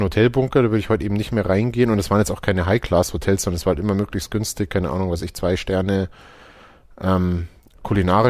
Hotelbunker, da würde ich heute eben nicht mehr reingehen. Und es waren jetzt auch keine High-Class-Hotels, sondern es war halt immer möglichst günstig, keine Ahnung, was ich, zwei Sterne. Ähm, kulinarisch